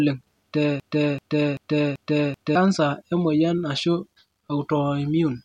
oleng te emoyian ashuu autoimmune.